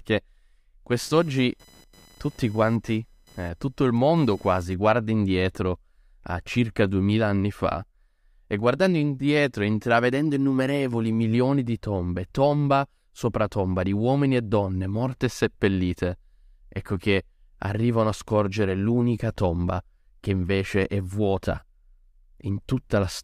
perché quest'oggi tutti quanti, eh, tutto il mondo quasi guarda indietro a circa 2000 anni fa e guardando indietro, intravedendo innumerevoli milioni di tombe, tomba sopra tomba di uomini e donne morte e seppellite, ecco che arrivano a scorgere l'unica tomba che invece è vuota in tutta la